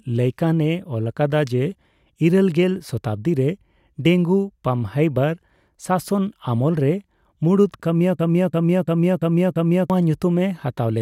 ᱞᱟᱭᱠᱟᱱ ᱮ ᱚᱞᱟᱠᱟᱫᱟ ᱡᱮ ᱤᱨᱟᱹᱞ ᱜᱮᱞ ᱥᱚᱛᱟᱵᱫᱤᱨᱮ ᱰᱮᱝᱜᱩ ᱯᱟᱢᱦᱮᱭᱵᱟᱨ ᱥᱟᱥᱚᱱ ᱟᱢᱚᱞ ᱨᱮ ᱢᱩᱬᱩᱫ ᱠᱟᱹᱢᱤᱭᱟᱹ ᱱᱟᱣᱟ ᱧᱩᱛᱩᱢ ᱮ ᱦᱟᱛᱟᱣ